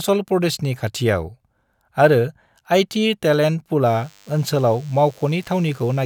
हिमाचल प्रदेशनि खाथियाव, आरो आई.टी टेलेन्ट पुला ओनसोलाव मावख'नि थावनिखौ